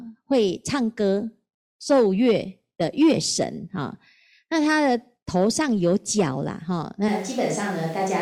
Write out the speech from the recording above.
会唱歌、奏乐的乐神哈。那他的头上有角啦，哈。那基本上呢，大家